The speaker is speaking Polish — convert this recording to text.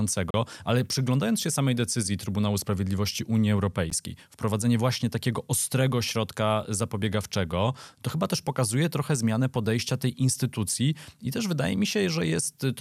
Ale przyglądając się samej decyzji Trybunału Sprawiedliwości Unii Europejskiej, wprowadzenie właśnie takiego ostrego środka zapobiegawczego, to chyba też pokazuje trochę zmianę podejścia tej instytucji i też wydaje mi się, że jest